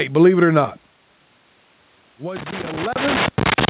believe it or not, was the 11th straight